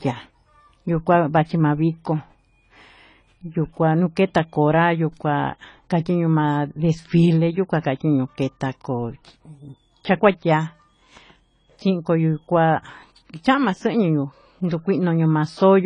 yuu kua machiva viko'ó, yuu kua naketa konra yuu kuá kachiño ma'a defile yuka chiño'o keta'a ko'o chakua chiá chiko yuu kuá chama'a xeñuu, ndukuinu nama'a xoyó